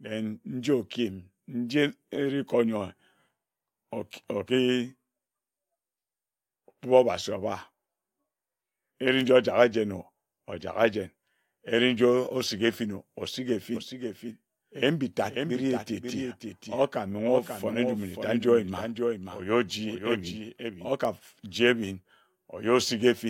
den nji okiyimin njie ere kor onyoer ork kub obasi oba kpe ere nji ojak ejeno ojak ejen ere nji osike efino osik efin. yin mbitat beri etieti okamongho ofon njume etat nji oyima oyor ji ebin okar jie ebin oyo sik efin